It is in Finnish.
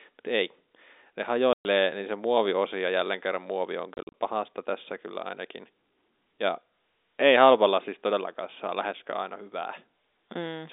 Mutta ei, ne hajoilee, niin se ja jälleen kerran muovi on kyllä pahasta tässä kyllä ainakin. Ja ei halvalla siis todellakaan saa läheskään aina hyvää. Mm. Se